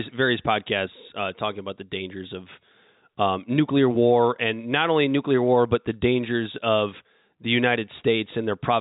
various podcasts uh, talking about the dangers of um, nuclear war, and not only nuclear war, but the dangers of the United States and their